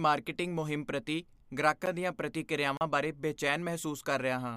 Marketing ਮੁਹਿੰਮ ਪ੍ਰਤੀ ਗ੍ਰਾਹਕਾਂ ਦੀਆਂ ਪ੍ਰਤੀਕ੍ਰਿਆਵਾਂ ਬਾਰੇ ਬੇਚੈਨ ਮਹਿਸੂਸ ਕਰ ਰਿਹਾ ਹਾਂ।